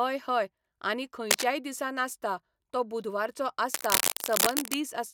हय हय आनी खंयच्याय दिसा नासता तो बुधवाराचो आसता सबंद दीस आसता